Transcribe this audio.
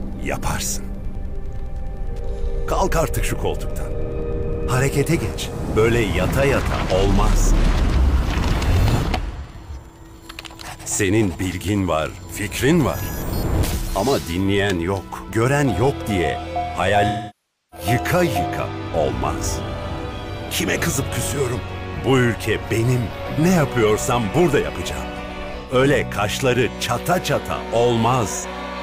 Yaparsın. Kalk artık şu koltuktan. Harekete geç. Böyle yata yata olmaz. Senin bilgin var, fikrin var. Ama dinleyen yok, gören yok diye hayallerini yıka yıka olmaz. Kime kızıp küsüyorum? Bu ülke benim. Ne yapıyorsam burada yapacağım öyle kaşları çata çata olmaz.